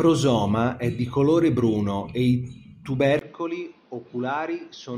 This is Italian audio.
prosoma è di colore bruno e i tubercoli oculari sono